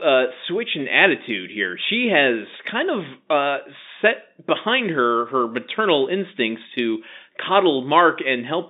uh, switch in attitude here? She has kind of uh, set behind her her maternal instincts to coddle Mark and help